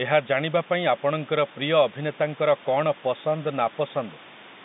ଏହା ଜାଣିବାପାଇଁ ଆପଣଙ୍କର ପ୍ରିୟ ଅଭିନେତାଙ୍କର କ'ଣ ପସନ୍ଦ ନାପସନ୍ଦ